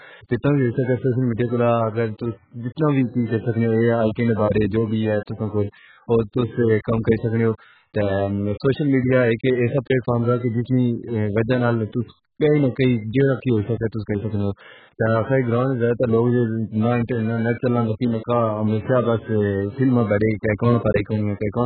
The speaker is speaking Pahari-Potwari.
تے سوسیال میڈیا کول اگر توس جتنا وی کی کارسکھنے ہو ایے ائی ٹی نے بارے جو بھی ہے توساں کول اور توس کام کرسکنے ہو تے سوسیال میڈیا ایک ایسا پلاتفوم کی جتنی وجا نال توس کائیں نہ کائیں جیڈا کی حسکہ توس کرسکنے ہو تے اساں ایک گراں تے لوگ نہ نیٹ چالنا نہ کی نہ کا ہیمیشا بس پھر ما بڈے کہ کے کوں پرے کوئی نئی کہ کے کون